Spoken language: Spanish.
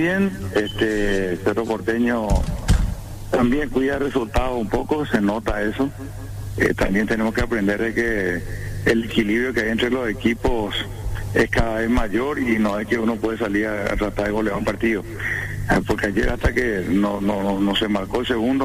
bien. Este Cerro Porteño también cuida el resultado un poco, se nota eso. Eh, también tenemos que aprender de que el equilibrio que hay entre los equipos es cada vez mayor y no es que uno puede salir a, tratar de golear un partido. Ah, porque ayer hasta que no, no, se marcó el segundo,